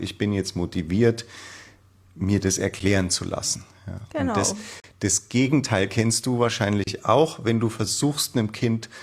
ich bin jetzt motiviert, mir das erklären zu lassen. Ja. Genau. Und das, das Gegenteil kennst du wahrscheinlich auch, wenn du versuchst, einem Kind